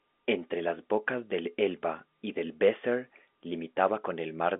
Entre las bocas del Elba y del Weser limitaba con el mar